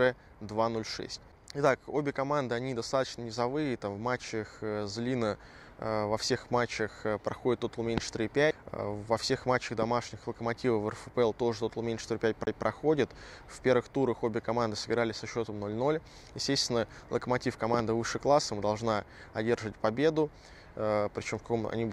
2,06. Итак, обе команды, они достаточно низовые. Там в матчах Злина э, Э, во всех матчах э, проходит тотал меньше 3-5, во всех матчах домашних Локомотива в РФПЛ тоже тотал меньше 3-5 проходит. В первых турах обе команды сыграли со счетом 0-0. Естественно, Локомотив команда выше класса, классом должна одерживать победу, э, причем в каком они бы